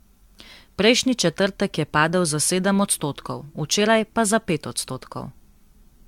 Prejšnji četrtek je padel za sedem odstotkov, včeraj pa za pet odstotkov.